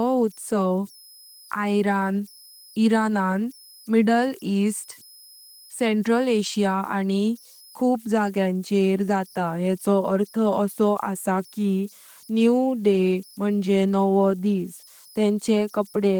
उत्सव ईरानन Middle East, Central Asia, आनी खूपा जाग्यांचर जातां येंचो अर्थ असो असा की डे म्हणजे। वंवो दिस तेंचे कपडे